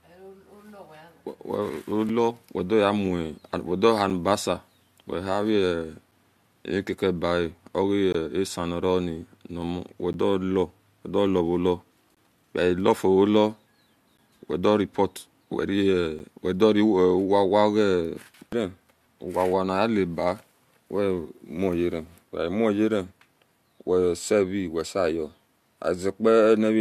ogola wedihilibasa wehi emikake ba-a ogia esan nio ni wedioren wawa ohimi uwawani yeleba wemuyirn wesiere wesiyo azeka